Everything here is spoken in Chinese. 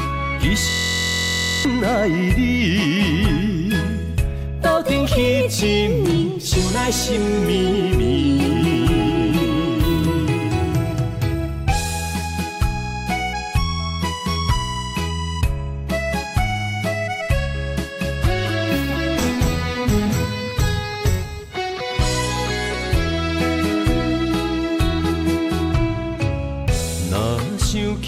其实真爱你。屋顶彼一年，想来心绵绵。